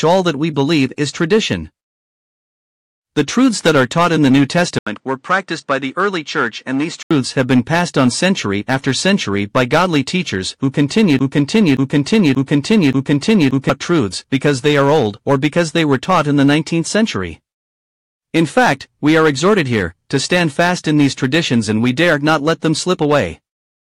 all that we believe is tradition. The truths that are taught in the New Testament were practiced by the early church, and these truths have been passed on century after century by godly teachers who continue out truths because they are old or because they were taught in the 19th century. In fact, we are exhorted here to stand fast in these traditions and we dare not let them slip away.